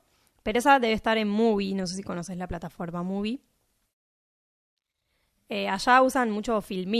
pero esa debe estar en Movie, no sé si conoces la plataforma Movie. Eh, allá usan mucho Filmin,